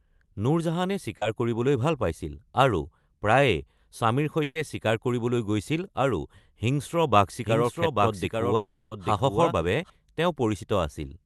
নুৰ জাহানে চিকাৰ কৰিবলৈ ভাল পাইছিল আৰু প্ৰায়ে স্বামীৰ সৈতে চিকাৰ কৰিবলৈ গৈছিল আৰু হিংস্ৰ বাঘ চিকাৰৰ সাহসৰ বাবে তেওঁ পৰিচিত আছিল।